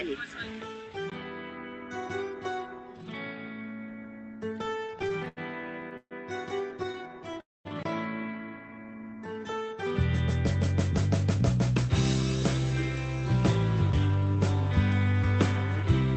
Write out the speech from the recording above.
erleben sollte.